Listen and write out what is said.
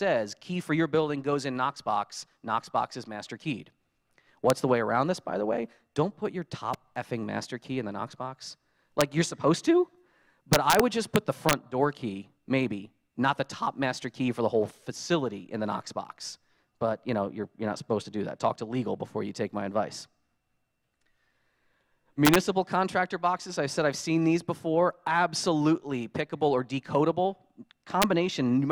says key for your building goes in Knox box, Knox box is master keyed. What's the way around this, by the way? Don't put your top effing master key in the Knox box. Like you're supposed to, but I would just put the front door key maybe. Not the top master key for the whole facility in the Knox box. But, you know, you're, you're not supposed to do that. Talk to legal before you take my advice. Municipal contractor boxes, I said I've seen these before. Absolutely pickable or decodable. Combination,